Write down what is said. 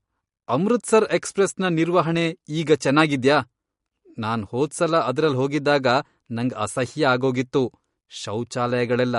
ಅಮೃತ್ಸರ್ ಎಕ್ಸ್ಪ್ರೆಸ್ನ ನಿರ್ವಹಣೆ ಈಗ ಚೆನ್ನಾಗಿದ್ಯಾ? ನಾನ್ ಹೋದ್ಸಲ ಅದ್ರಲ್ ಹೋಗಿದ್ದಾಗ ನಂಗ್ ಅಸಹ್ಯ ಆಗೋಗಿತ್ತು. ಶೌಚಾಲಯಗಳೆಲ್ಲ